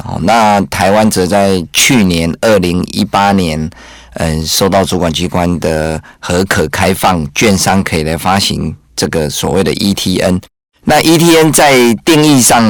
哦。那台湾则在去年二零一八年，嗯，受到主管机关的核可开放，券商可以来发行这个所谓的 ETN。那 ETN 在定义上